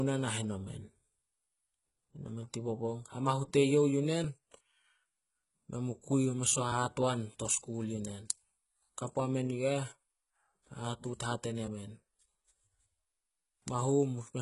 munah na hen omen. Hamahu teyouh yu nen, men mu kui o mes o hahatoan to skul yu nen. Ka puamen yu eh, hahatut hate nemen, "Mahu me